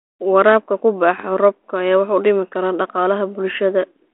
Waraabka ku baxa roobka ayaa wax u dhimi kara dhaqaalaha bulshada.